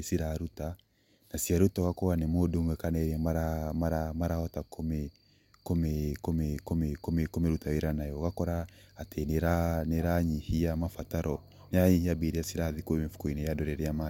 ciraruta, na cia ruta ũgakora nĩ mũndũ ũmwe kana erĩ marahota kũmĩ ruta wĩra nayo, ũgakora atĩ nĩ ĩranyihia mabataro, nĩ ĩranyihia mbia iria cirathiĩ kwĩ mĩbuko-inĩ ya andũ rĩrĩa